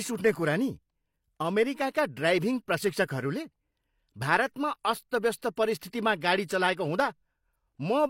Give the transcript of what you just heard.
रिसउठ्ने कुरा नि, अमेरिकाका ड्राइभिङ प्रशिक्षकहरूले भारतमा अस्तव्यस्त परिस्थितिमा गाडी चलाएको हुँदा